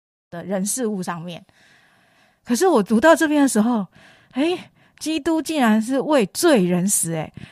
美好的人事物上面。可是我读到这边的时候，诶，基督竟然是为罪人死，诶，